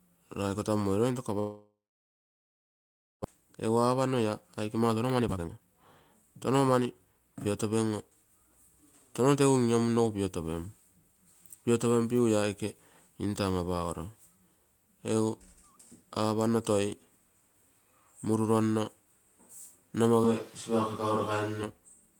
lai iko tamu oiro egu apanno ia aike mau touno mani piotopen touno tegu in-iomunnogu piotopem, piotopempigu ia aike apagom. Egu apannotoi mururonno